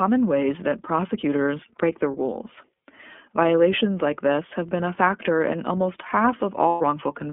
common ways that prosecutors break the rules. Violations like this have been a factor in almost half of all wrongful